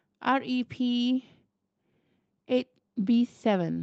R E P eight B seven